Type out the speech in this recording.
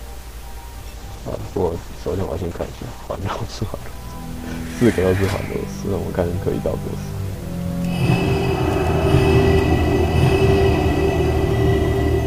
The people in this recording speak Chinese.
啊，不过首先我要先看一下，环绕士，环斗士，四个都是环绕，士，那我看可以到多少？